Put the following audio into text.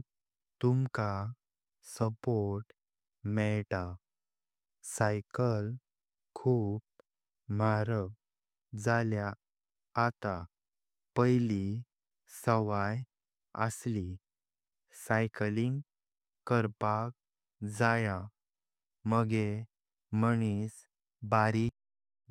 तुम्हका सपोर्ट मेइता। सायकल खूप मारक झाल्या आता पैली सवाई असली। सायकलिंग करपाक जया मगेऱ मानुस बारिक